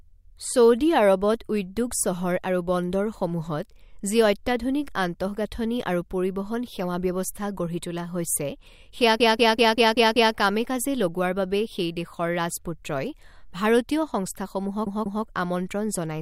Saudi আৰৱত উদ্যোগ চহৰ আৰু বন্দৰসমূহত যি অত্যাধুনিক আন্তঃগাঁথনি আৰু পৰিবহন সেৱা ব্যৱস্থা গঢ়ি তোলা হৈছে, সেয়া কামে কাজে লগোৱাৰ বাবে সেই দেশৰ ৰাজপুত্ৰই ভাৰতীয় সংস্থাসমূহক আমন্ত্ৰণ